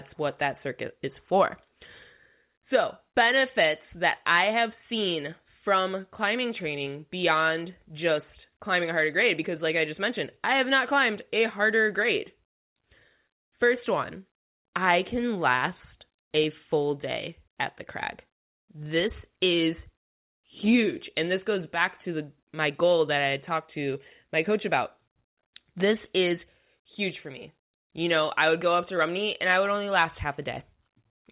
That's what that circuit is for. So, benefits that I have seen from climbing training beyond just climbing a harder grade, because like I just mentioned, I have not climbed a harder grade. First one, I can last a full day at the crag. This is huge. And this goes back to the my goal that I had talked to my coach about. This is huge for me. You know, I would go up to Rumney and I would only last half a day.